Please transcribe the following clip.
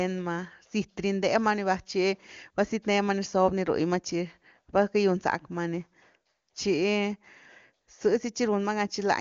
ma sit rindéma ni va tchi vazitne mani rzob ni ru’gy ma tchi va cayun zack ma ni tchi zëzy tchi run ma gan tchi lany